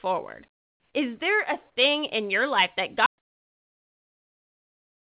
forward? Is there a thing in your life that God